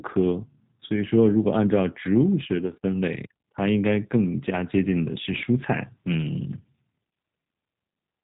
科。所以说，如果按照植物学的分类，它应该更加接近的是蔬菜。嗯，